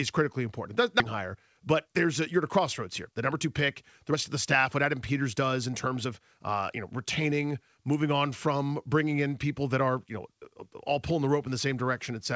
is critically important. Not hire, but there's a, you're at a crossroads here. The number two pick, the rest of the staff, what Adam Peters does in terms of uh, you know retaining, moving on from, bringing in people that are you know all pulling the rope in the same direction, et